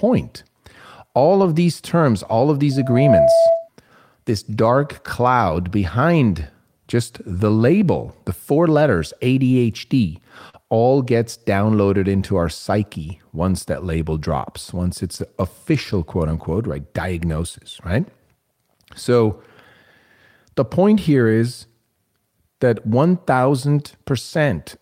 point. All of these terms, all of these agreements, this dark cloud behind just the label, the four letters ADHD, all gets downloaded into our psyche once that label drops, once it's official, quote unquote, right? Diagnosis, right? So the point here is that 1000%,